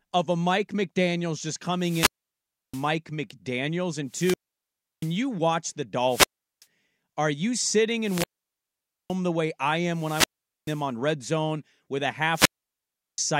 of a Mike McDaniels just coming Mike McDaniels? And you watch the Dolphins, are you sitting the way I am on Red Zone with a half excitement